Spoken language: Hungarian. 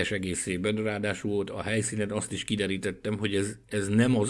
egészében, ráadásul a helyszínen azt is kiderítettem, hogy ez, ez nem az